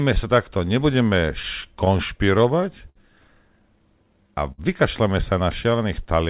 sa takto. Nebudeme š- konšpirovať a vykašleme sa na šialených